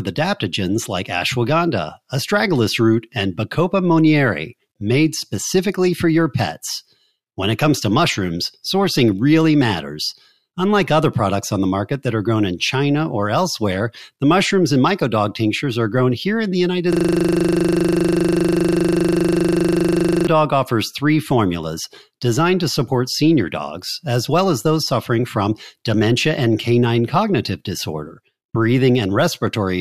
adaptogens like ashwagandha, astragalus root, and Bacopa monnieri, made specifically for your pets. When it comes to mushrooms, sourcing really matters. Unlike other products on the market that are grown in China or elsewhere, the mushrooms in Mycodog tinctures are grown here in the United Dog offers three formulas designed to support senior dogs, as well as those suffering from dementia and canine cognitive disorder, breathing and respiratory